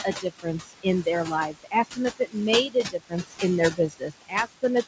a difference in their lives. Ask them if it made a difference in their business. Ask them if